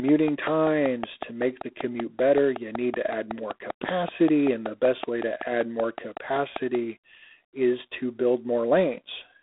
commuting times to make the commute better you need to add more capacity and the best way to add more capacity is to build more lanes